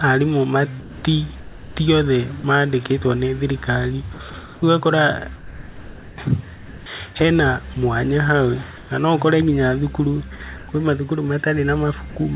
arimũ ti othe mandĩkĩtwo nĩ thirikari. Ũguo ũgakora hena mwanya hau na no ũkore nginya thukuru, kwĩ mathukuru matarĩ na mabuku,